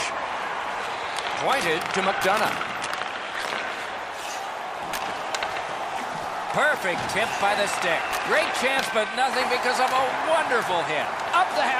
Pointed to McDonagh. Perfect tip by the stick. Great chance, but nothing because of a wonderful hit. Up the